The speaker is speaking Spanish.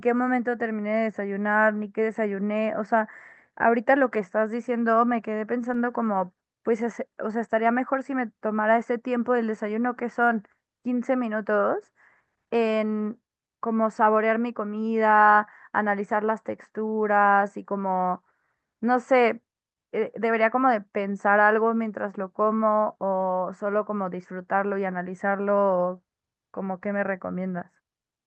qué momento terminé de desayunar ni qué desayuné. O sea, ahorita lo que estás diciendo me quedé pensando como, pues, es- o sea, estaría mejor si me tomara ese tiempo del desayuno que son 15 minutos en como saborear mi comida, analizar las texturas y como, no sé, eh, debería como de pensar algo mientras lo como o solo como disfrutarlo y analizarlo, o como qué me recomiendas.